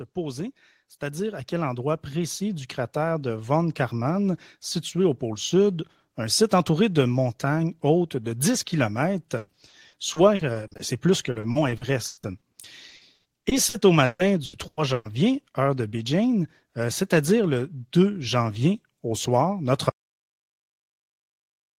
poser, c'est-à-dire à quel endroit précis du cratère de Von Karman, situé au pôle sud, un site entouré de montagnes hautes de 10 km, soit euh, ben, c'est plus que le mont Everest. Et c'est au matin du 3 janvier, heure de Beijing, euh, c'est-à-dire le 2 janvier au soir, notre